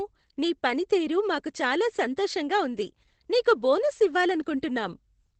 నీ పనితీరు మాకు చాలా సంతోషంగా ఉంది, నీకు బోనస్ ఇవ్వాలనుకుంటున్నాం.